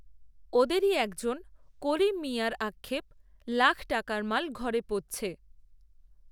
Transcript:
ওঁদেরই এক জন, করিম মিঞার, আক্ষেপ, লাখ টাকার মাল, ঘরে পচছে